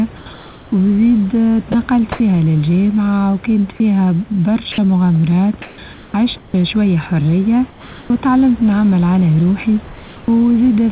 وزيد اه تنقلت فيها للچامعة وكانت فيها برشا مغامرات، عشت شوية حرية وتعلمت نعمل على روحي، وزيدا